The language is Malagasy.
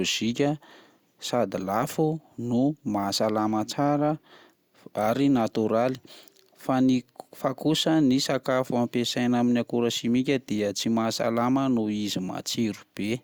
biôlozika dia sady lafo no maha salama tsara ary natoraly fa ny fa kosa ny sakafo ampiasaina amin'ny akora simika dia tsy maha salama noho izy matsiro be.